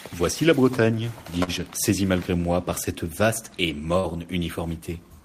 «Voici la Bretagne ! dis-je, saisi malgré moi par cette vaste et morne uniformité.